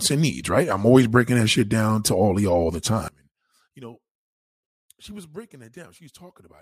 and needs, right? I'm always breaking that shit down to all of y'all all the time. And, you know, she was breaking it down. She was talking about